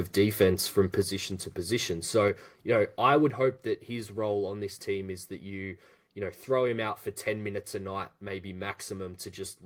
of defense from position to position. So, you know, I would hope that his role on this team is that you, you know, throw him out for 10 minutes a night, maybe maximum, to just